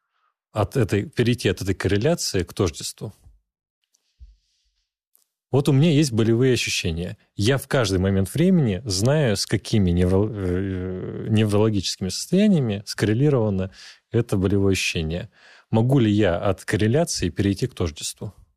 от этой, перейти от этой корреляции к тождеству? Вот у меня есть болевые ощущения. Я в каждый момент времени знаю, с какими невро... Э, э, неврологическими состояниями скоррелировано это болевое ощущение. Могу ли я от корреляции перейти к тождеству?